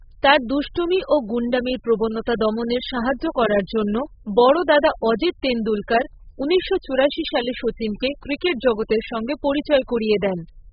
তাঁর দুষ্টুমি ও গুন্ডামির প্রবণতা দমনে সাহায্য করার জন্য বড় দাদা অজিত তেণ্ডুলকর উনিশশো চুরাশি সালে শচীনকে ক্রিকেট জগতের সঙ্গে পরিচয় করিয়ে দেন।